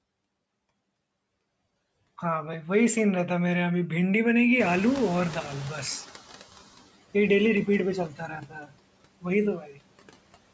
हाँ भाई वही सीन रहता है मेरे यहाँ भी भिंडी बनेगी आलू और दाल बस ये डेली रिपीट पे चलता रहता है वही तो भाई